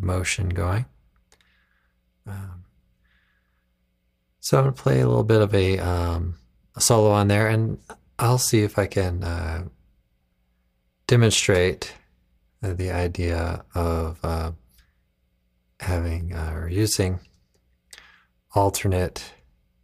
motion going. Um, so I'm gonna play a little bit of a, um, a solo on there, and I'll see if I can uh, demonstrate uh, the idea of uh, having uh, or using alternate